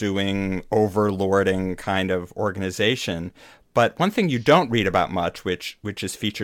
doing, overlording kind of organization but one thing you don't read about much, which which is featured